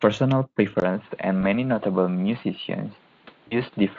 personal preference and many notable musicians use different